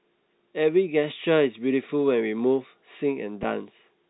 every gesture is beautiful when we move sing and dance